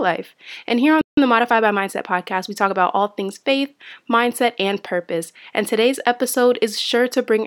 life. And here on the Modify by Mindset podcast, we talk about all things faith, mindset, and purpose. And today's episode is sure to bring